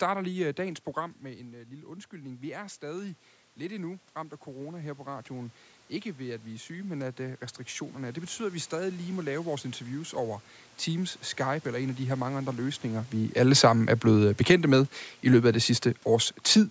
starter lige øh, dagens program med en øh, lille undskyldning. Vi er stadig lidt endnu ramt af corona her på radioen. Ikke ved, at vi er syge, men at øh, restriktionerne er. Det betyder, at vi stadig lige må lave vores interviews over Teams, Skype eller en af de her mange andre løsninger, vi alle sammen er blevet bekendte med i løbet af det sidste års tid,